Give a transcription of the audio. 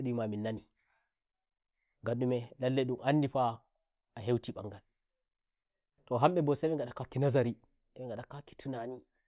ndum wima min nani ngan ndume lallai ndum andi fa a heuti mbangalto hambe bo sai mbe ngada ka wakki nazarimbe ngada ka wakki tunaniwane